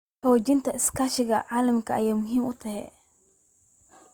Xoojinta iskaashiga caalamiga ah waa muhiim.